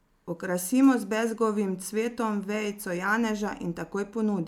Okrasimo z bezgovim cvetom, vejico janeža in takoj ponudimo.